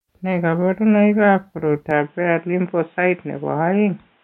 Nee kabarunoikab koroitoab Bare lymphocyte nebo aeng'?